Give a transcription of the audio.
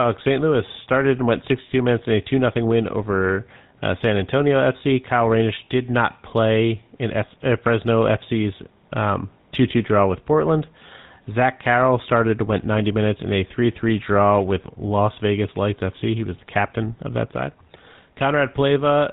St. Louis, started and went 62 minutes in a two 0 win over uh, San Antonio FC. Kyle Reynish did not play in F- uh, Fresno FC's um, 2-2 draw with Portland. Zach Carroll started went 90 minutes in a 3-3 draw with Las Vegas Lights FC. He was the captain of that side. Konrad Plewa